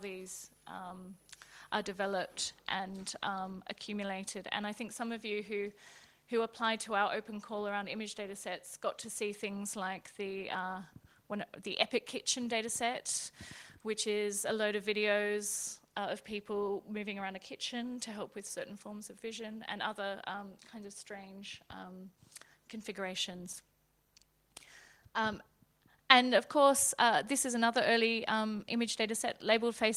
these um, are developed and um, accumulated. And I think some of you who who applied to our open call around image data sets got to see things like the, uh, when, the Epic Kitchen data set, which is a load of videos uh, of people moving around a kitchen to help with certain forms of vision and other um, kinds of strange um, configurations. Um, and of course, uh, this is another early um, image data set, labeled faces